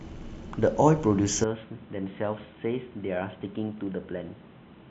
the oil producers themselves say they're sticking to the plan